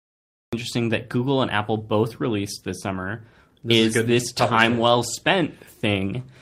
interesting that Google and Apple both released this summer this is, is this time day. well spent thing.